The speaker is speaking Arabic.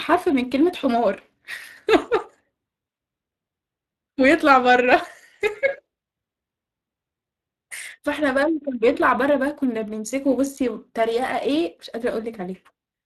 حرف من كلمة حمار ويطلع بره فاحنا بقى اللي كان بيطلع بره بقى كنا بنمسكه بصي تريقة ايه مش قادرة اقول لك عليها